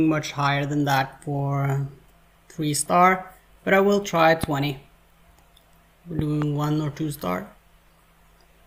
much higher than that for 3 star, but I will try 20. We're doing 1 or 2 star.